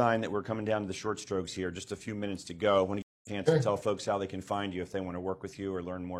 sign that we're coming down to the short strokes here, just a few minutes to go. I want to chance sure. to tell folks how they can find you if they want to work with you or learn more